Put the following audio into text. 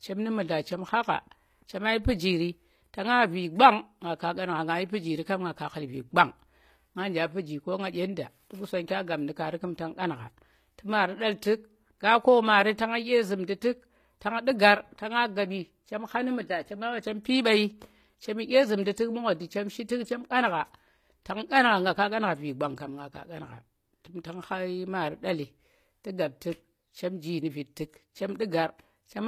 chem mu̱ mu̱dla chem kha ngaa chema yi piijiri ta nga vii gwang nga ka kangha nga kayi piijiri kam nga ko ghul vii gwang nga nja piiji ko nga ɗyenda tu̱ Qussonggya gaɓ nu̱ kaari ku̱m tang qangha tu̱ maari nƙal tu̱k nga ko mari tang yi ɗye zu̱mndi tu̱k tang ndu gaar ta nga gabi chem ha nu mdlla chema mba chema pii mɓayi chem yi ɗye zu̱mndi tuk mu̱dndi chem shii tuk chem ƙangha tang ƙangha nga ka ƙangha vii gwang kam nga ka kangha tan hayi mari nɗali tu̱ gab tu̱k chem nji nu̱ nji nu̱ viid tu̱k chem ndu̱ nggur chema